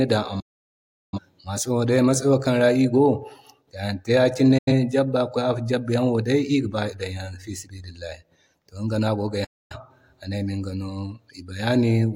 na dan amma Amma Sõhõ day matsayo kan ra iri go taayan te ya ki ne jabba ki kway hal jabbe Yaŋ wo iri ga ba i dan Yan fisibilillahi. To iga no a gogay ane ayminga no i bayano